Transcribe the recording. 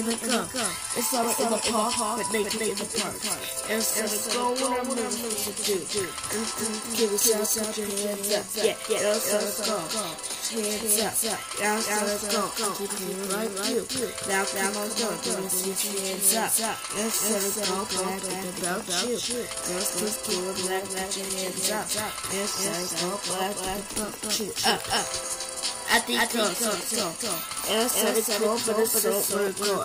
and a go. It's summer in the park, but naked in the park. Instead of going, I'm really supposed to do. And give give yourself, put your hands up. Yeah, instead of go, put your hands up. Yeah, instead of go, I keep playing like you. Now come on, girl, let me see your hands up. Instead of go, but I think about you. Girls keep going, let like, put your hands up. Instead of go, but I think about you. Up. I think go, so go anesthetic cold, but it's so when it's